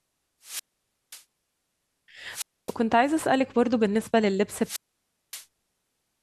كنت عايزه اسالك برضو بالنسبه لللبس